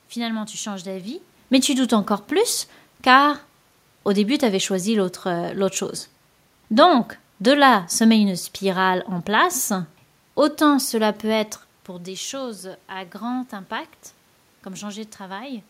Finalement, tu changes d'avis, mais tu doutes encore plus, car au début, tu avais choisi euh, l'autre chose. Donc, de là se met une spirale en place. Autant cela peut être pour des choses à grand impact, comme changer de travail,